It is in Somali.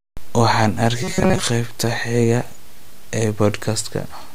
Waxaan arki karaa qaybta xigta ee podcast-ka